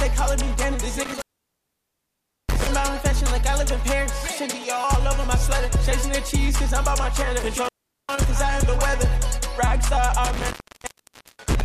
they calling me Dennis. These niggas all over my sweater. Chasing the cheese cause I'm by my channel. cause I am the weather. Rockstar, I'm